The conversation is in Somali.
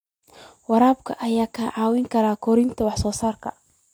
Waraabka ayaa kaa caawin kara kordhinta wax soo saarka.